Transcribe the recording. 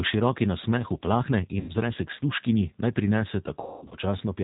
široki nasmeh uplahne ozre se k služkinji, naj prinese tako dolgočasno